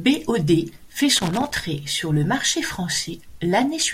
BoD fait son entrée sur le marché français l'année